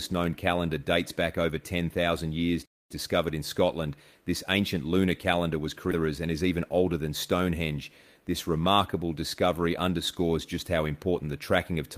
known calendar dates back over 10,000 years? discovered in Scotland. This ancient lunar calendar was created gatherers and is even older than Stonehenge. This remarkable discovery underscores just how important the tracking of